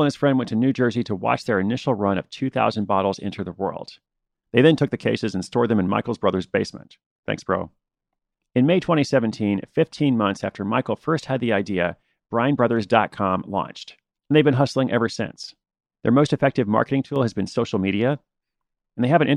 and his friend went to New Jersey to watch their initial run of 2,000 bottles enter the world. They then took the cases and stored them in Michael's brother's basement. Thanks, bro. In May 2017, 15 months after Michael first had the idea, BrineBrothers.com launched, and they've been hustling ever since. Their most effective marketing tool has been social media, and they have an